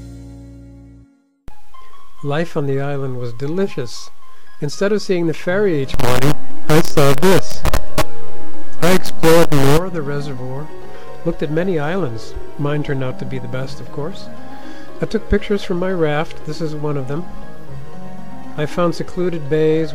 Life on the island was delicious. Instead of seeing the ferry each morning, I saw this. I explored more of the reservoir, looked at many islands. Mine turned out to be the best, of course. I took pictures from my raft. This is one of them. I found secluded bays,